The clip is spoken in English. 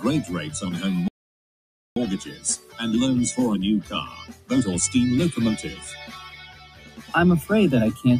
great rates on home mortgages and loans for a new car, boat or steam locomotive. I'm afraid that I can't